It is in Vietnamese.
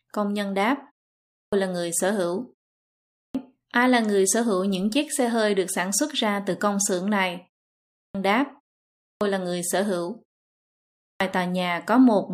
Công nhân đáp, là người sở hữu. Hỏi, ai là người sở hữu những chiếc xe hơi được sản xuất ra từ công xưởng này? nhân đáp, tôi là người sở hữu. ngoài tòa nhà có một